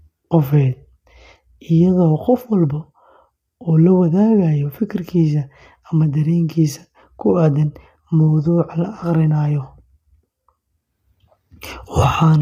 qofeed, iyadoo qof walba uu la wadaagayo fikirkiisa ama dareenkiisa ku aaddan mowduuca la akhrinayo, waxaana